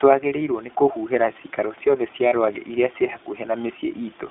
twagĩrĩirwo nĩ kũhuhĩra cikaro ciothe cia rwagĩ ĩrĩa ci hakuhĩ na mĩciĩ itũ